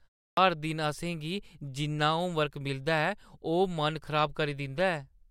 हर दिन असें गी जिन्ना होमवर्क मिलदा ऐ, ओह् मन खराब करी दिंदा ऐ।